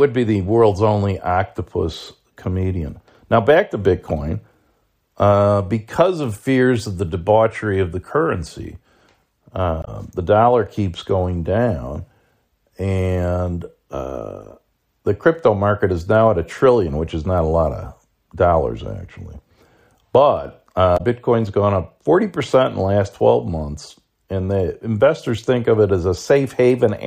would be the world's only octopus comedian. Now back to Bitcoin. Uh, because of fears of the debauchery of the currency, uh, the dollar keeps going down, and uh, the crypto market is now at a trillion, which is not a lot of dollars actually. But uh, Bitcoin's gone up 40% in the last 12 months and the investors think of it as a safe haven